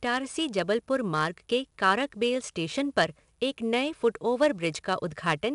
इटारसी जबलपुर मार्ग के कारकबेल स्टेशन पर एक नए फ़ुटओवर ब्रिज का उद्घाटन